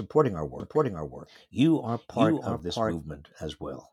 supporting our work. You are part of this movement as well.